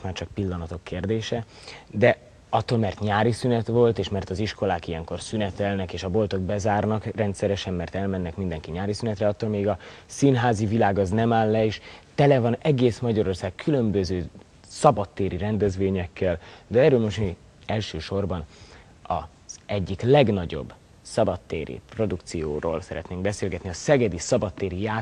már csak pillanatok kérdése, de attól, mert nyári szünet volt, és mert az iskolák ilyenkor szünetelnek, és a boltok bezárnak rendszeresen, mert elmennek mindenki nyári szünetre, attól még a színházi világ az nem áll le, és tele van egész Magyarország különböző szabadtéri rendezvényekkel, de erről most mi elsősorban az egyik legnagyobb szabadtéri produkcióról szeretnénk beszélgetni, a szegedi szabadtéri